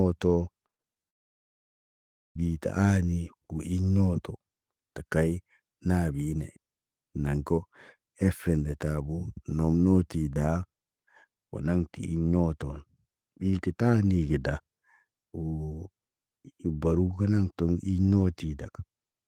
nooto, bi ta aani, wo iɲ nooto. Tə kay, naabine, naŋg ko, efen de detabo, nom nooti daa, wo nam ti in nooto, ɓii ti naagida, woo ibaruga naŋg tom iinoti daga.